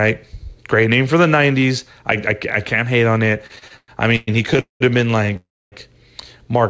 right? Great name for the 90s. I, I, I can't hate on it. I mean, he could have been like, Mark